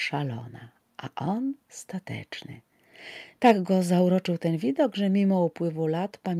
szalona, a on stateczny. Tak go zauroczył ten widok, że mimo upływu lat